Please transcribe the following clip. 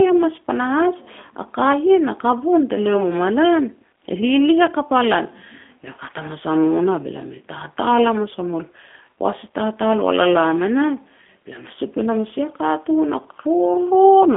a raeh." Be kat hamas a no nah be lam e mois hamas a nam, lam i mois i patun a rako. A sia rako e kai i iogil pal te gugum au, be lam e mois hamas a nam iogil e nah, be lam kat hamas a nam, be hat hamas e nouk, "E ri hasoh tok er eiau", be kat a no nah ba tutupiok e kat e nah, eiau e tua tanou kamij kuru be iau kat a no me soh o no. Poaj te soh u nah, lam kat panahas e nah, boak momot hamas a mum, lam mum e